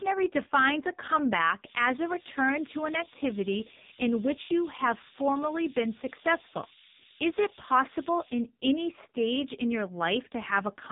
defines a comeback as a return to an activity in which you have formerly been successful. Is it possible in any stage in your life to have a